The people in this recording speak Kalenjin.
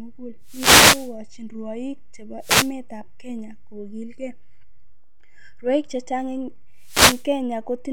komugul nito kokochini rwoik chebo emetab Kenya kokilgei rwoik chechang' ing Kenya